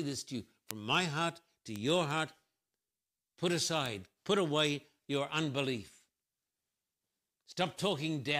this to you from my heart to your heart, put aside, put away your unbelief Stop talking